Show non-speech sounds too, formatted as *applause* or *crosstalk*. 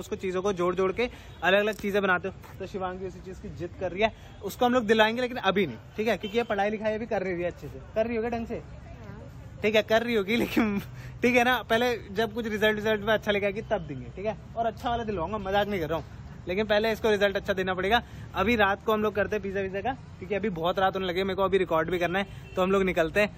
उसको चीज़ों को जोड़ जोड़ के अलग अलग चीज़ें बनाते हो तो शिवांगी उसी चीज़ की जिद कर रही है उसको हम लोग दिलाएंगे लेकिन अभी नहीं ठीक है क्योंकि ये पढ़ाई लिखाई अभी कर रही है अच्छे से कर रही होगी ढंग से ठीक है कर रही होगी लेकिन *laughs* ठीक है ना पहले जब कुछ रिजल्ट रिजल्ट में अच्छा लगेगा तब देंगे ठीक है और अच्छा वाला दिलवाऊंगा मजाक नहीं कर रहा हूँ लेकिन पहले इसको रिजल्ट अच्छा देना पड़ेगा अभी रात को हम लोग करते हैं पिज़्ज़ा विज़ा का क्योंकि अभी बहुत रात होने लगी मेरे को अभी रिकॉर्ड भी करना है तो हम लोग निकलते